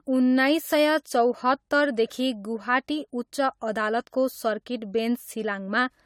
उन्नाइस सय चौहत्तरदेखि गुवाहाटी उच्च अदालतको सर्किट बेन्च सिलाङमा